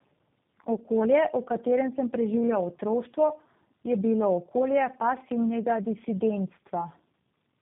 Okolje, v katerem sem preživljal otroštvo, je bilo okolje pasivnega disidentstva.